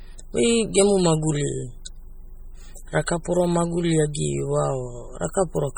Oi gemu maguli raka poro maguli agi iwa o raka poro